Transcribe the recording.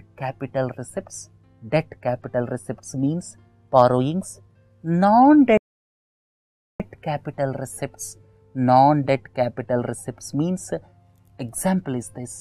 capital receipts. Debt capital receipts means borrowings. Non-debt capital receipts non-debt capital receipts means example is this